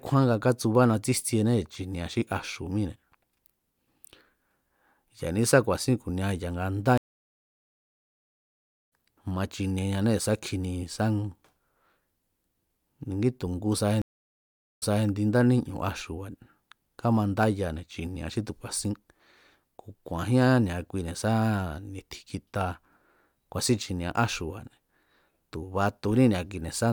ya̱íkjúán nga kátsubána tsíjtsienée̱ chi̱ni̱e̱a xí axu̱ míne̱ ya̱ní sá ku̱a̱sín ku̱nia ya̱nga ndáñánée̱ ma chinieñanée̱ sá kjini sá ni̱ítu̱ ngusa ndi ndáníñu̱ axu̱ba̱ne̱ kámandáyane̱ chi̱ni̱e̱a xí tu̱ ku̱a̱sín ku̱ ku̱a̱jíán ni̱a kuine̱ sá ni̱tjin kjita ku̱a̱sín chi̱ni̱e̱a áxu̱ba̱ne̱ tu̱ batuní ni̱a kuine̱ sá